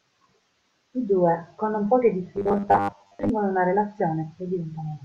I due, con non poche difficoltà, stringono una relazione e diventano amanti.